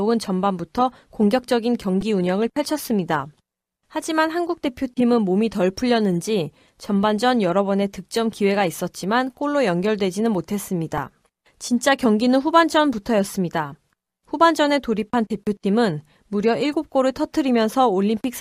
전반부터 공격적인 경기 운영을 펼쳤습니다. 하지만 한국 대표팀은 몸이 덜 풀렸는지 전반전 여러 번의 득점 기회가 있었지만 골로 연결되지는 못했습니다. 진짜 경기는 후반전부터였습니다. 후반전에 돌입한 대표팀은 무려 7골을 터트리면서 올림픽